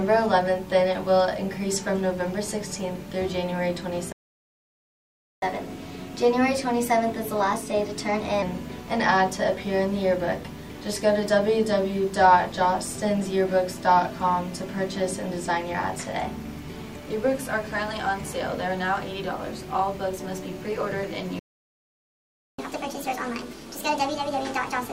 11th, then it will increase from November 16th through January 27th. January 27th is the last day to turn in an ad to appear in the yearbook. Just go to www.jostensyearbooks.com to purchase and design your ad today. Your books are currently on sale. They are now $80. All books must be pre-ordered and you have to purchase yours online. Just go to www.jostens.com.